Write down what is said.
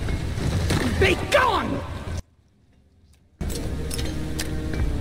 Be gone!